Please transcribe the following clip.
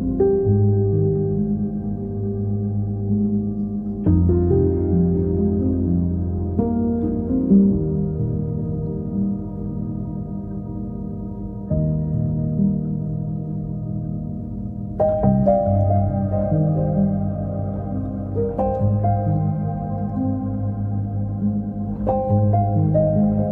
you